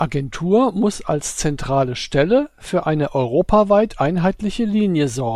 Agentur muss als zentrale Stelle für eine europaweit einheitliche Linie